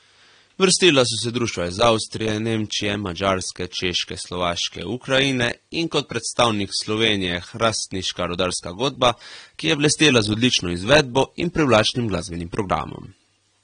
Vrstila so se društva iz Avstrije, Nemčije, Madžarske, Češke, Slovaške, Ukrajine in kot predstavnik Slovenije hrastniška rudarska godba, ki je blestela z odlično izvedbo in privlačnim glasbenim programom.